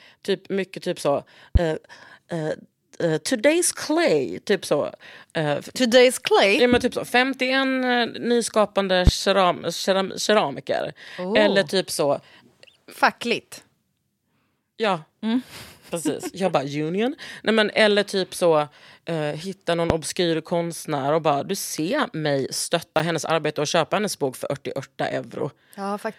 Typ, mycket typ så... Uh, uh, Uh, today's Clay, typ så. Uh, today's Clay? Ja, men typ så. 51 uh, nyskapande keram, keram keramiker. Oh. Eller typ så. Fackligt? Ja. Mm. Precis. Jag bara union. Nej, men, eller typ så eh, hitta någon obskyr konstnär och bara du ser mig stötta hennes arbete och köpa hennes bok för 88 euro. Ja